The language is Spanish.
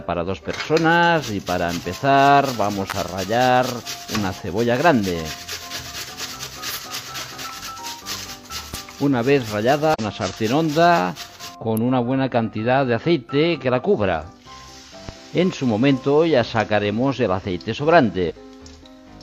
para dos personas y para empezar vamos a rallar una cebolla grande. Una vez rallada una sartén honda con una buena cantidad de aceite que la cubra. En su momento ya sacaremos el aceite sobrante.